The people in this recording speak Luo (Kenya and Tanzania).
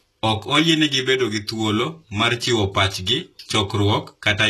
Ok oyienegi bedo gi thuolo mar chiwo pachi, chokruok, kata